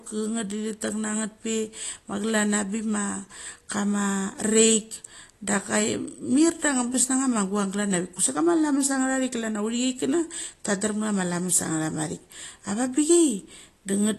Deki nget da thi tek nanget pe, ma klan avik ma reke. Daka mir da angbest na chama gung lan avik. Kusek kama lamas anchathik klan. Authia kana tadrem nge chama lamas ancathik klan. Authimana tadrem nge chama lamas anchathik. da nget